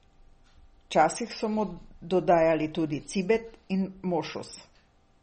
Včasih so mu dodajali tudi cibet in mošus.